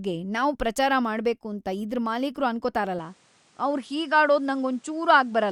ಬಗ್ಗೆ ನಾವ್ ಪ್ರಚಾರ ಮಾಡ್ಬೇಕೂಂತ ಇದ್ರ್ ಮಾಲೀಕ್ರು ಅನ್ಕೊತಾರಲ, ಅವ್ರ್‌ ಹೀಗಾಡೋದು ನಂಗೊಂಚೂರೂ ಆಗ್ಬರಲ್ಲ.